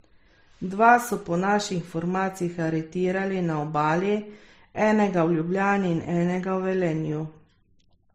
Dva so po naših informacijah aretirali na Obali, enega v Ljubljani in enega v Velenju.